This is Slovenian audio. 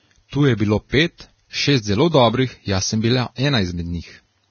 Tu je bilo pet, šest zelo dobrih, jaz sem bila ena izmed njih.